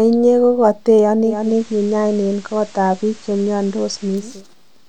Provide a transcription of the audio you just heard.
kogoteoni kinyai en koot ab biik che miondos mising'?